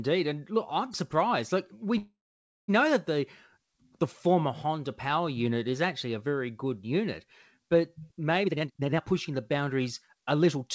indeed. And look, I'm surprised. Like, we know that the the former Honda power unit is actually a very good unit but maybe they're now, they're now pushing the boundaries a little